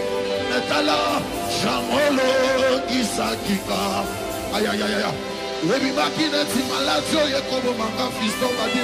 etala jamolongisaki nga ayayayaya ebimaki neti maladi oyo ekobomanga fiston